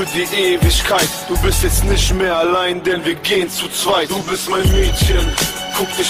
die Ewigkeit. Du bist jetzt nicht mehr allein, denn wir gehen zu zweit. Du bist mein Mädchen. Guck dich